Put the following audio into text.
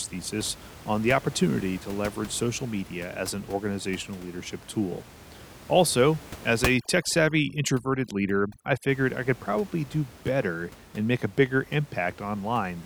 thesis on the opportunity to leverage social media as an organizational leadership tool. Also, as a tech savvy introverted leader, I figured I could probably do better and make a bigger impact online